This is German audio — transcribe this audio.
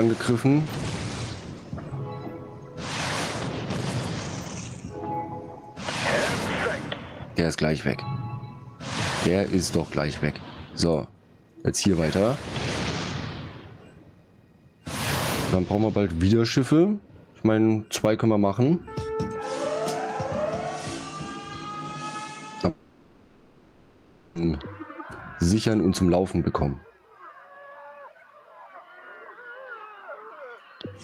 angegriffen. Der ist gleich weg. Der ist doch gleich weg. So, jetzt hier weiter. Dann brauchen wir bald wieder Schiffe. Ich meine, zwei können wir machen. Aber bisschen sichern und zum Laufen bekommen.